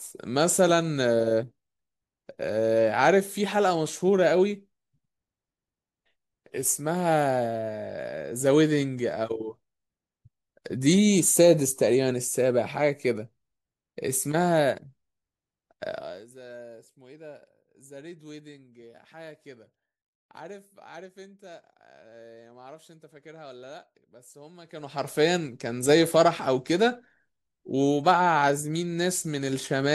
مثلا آه، آه، عارف في حلقه مشهوره قوي اسمها ذا ويدنج او دي السادس تقريبا السابع حاجه كده اسمها ذا اسمه ايه ده ذا ريد ويدنج حاجه كده عارف عارف انت آه، يعني ما اعرفش انت فاكرها ولا لا بس هم كانوا حرفيا كان زي فرح او كده وبقى عازمين ناس من الشمال